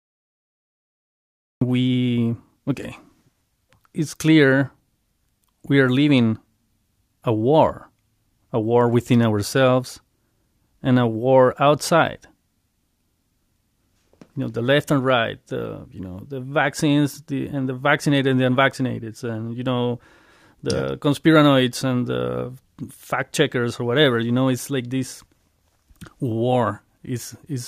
And we okay. It's clear we are living a war, a war within ourselves and a war outside. You know, the left and right, the you know, the vaccines, the and the vaccinated and the unvaccinated and you know the yeah. conspiranoids and the fact checkers or whatever. You know, it's like this war is is